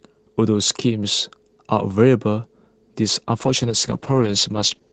although schemes are available these unfortunate Singaporeans must